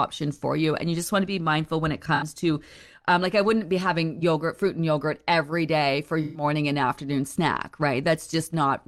option for you. And you just want to be mindful when it comes to, um, like I wouldn't be having yogurt, fruit and yogurt every day for your morning and afternoon snack, right? That's just not